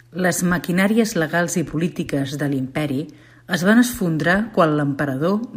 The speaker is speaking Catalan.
Les maquinàries legals i polítiques de l'Imperi es van esfondrar quan l'emperador